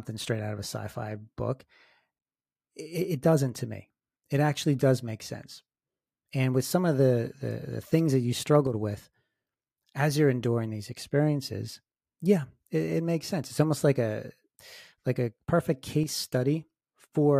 something straight out of a sci fi book, it, it doesn't to me. It actually does make sense and with some of the, the, the things that you struggled with as you're enduring these experiences yeah it, it makes sense it's almost like a like a perfect case study for